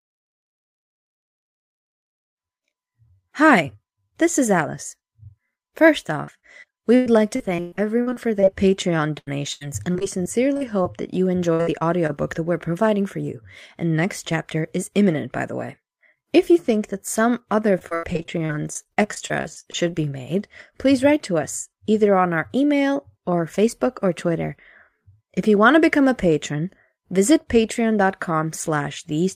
Hi, this is Alice. First off, we would like to thank everyone for their Patreon donations, and we sincerely hope that you enjoyed the audiobook that we're providing for you. And next chapter is imminent, by the way. If you think that some other for Patreons extras should be made, please write to us, either on our email or Facebook or Twitter. If you want to become a patron, visit patreon.com slash the